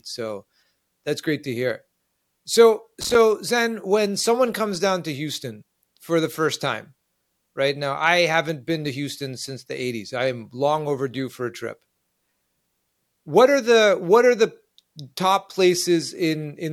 So that's great to hear. So, so Zain, when someone comes down to Houston for the first time, right now, I haven't been to Houston since the '80s. I am long overdue for a trip. What are the what are the top places in in